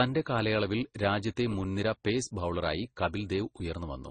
തന്റെ കാലയളവിൽ രാജ്യത്തെ മുൻനിര പേസ് ബൗളറായി കപിൽ ദേവ് ഉയർന്നുവന്നു.